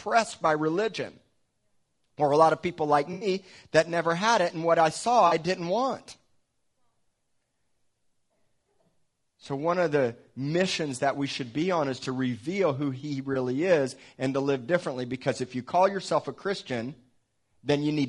suppressed by religion, or a lot of people like me that never had it, and what I saw I didn't want. So, one of the missions that we should be on is to reveal who He really is and to live differently because if you call yourself a Christian, then you need